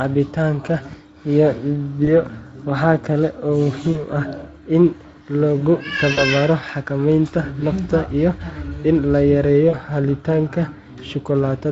cabbitaanka biyo. Waxaa kale oo muhiim ah in lagu tababaro xakamaynta nafta iyo in la yareeyo helitaanka shukulaatada